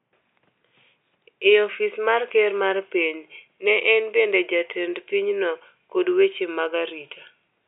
e ofis mar ker mar piny, ne en bende jatend pinyno kod weche mag arita.